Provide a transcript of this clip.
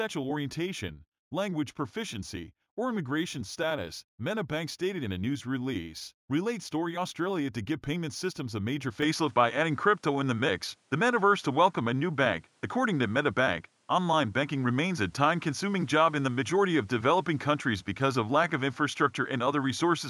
sexual orientation, language proficiency, or immigration status, MetaBank stated in a news release. Relate Story Australia to give payment systems a major facelift by adding crypto in the mix, the metaverse to welcome a new bank. According to MetaBank, Online banking remains a time consuming job in the majority of developing countries because of lack of infrastructure and other resources